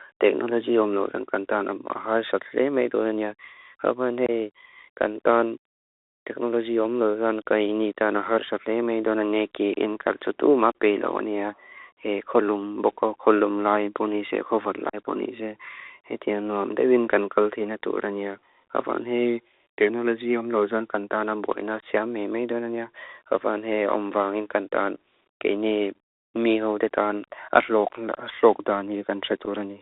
teknolajīva omlodan gandana aharsadona.